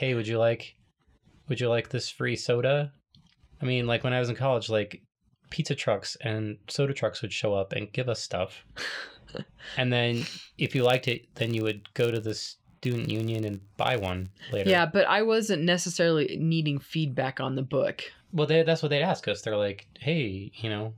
hey, would you like would you like this free soda? I mean, like when I was in college, like pizza trucks and soda trucks would show up and give us stuff. and then if you liked it, then you would go to the student union and buy one later. Yeah, but I wasn't necessarily needing feedback on the book. Well, they, that's what they'd ask us. They're like, hey, you know,